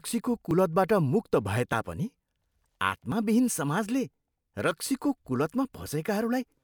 रक्सीको कुलतबाट मुक्त भएता पनि आत्माविहीन समाजले रक्सीको कुलतमा फसेकाहरूलाई